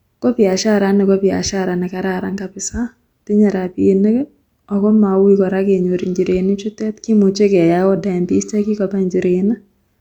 Ko biashara ini ko biashara nekaran kabisa tinye rapinik ih ako maui kora kenyor njirenik chutet kimuche keyai order en biik chekikobai njirenik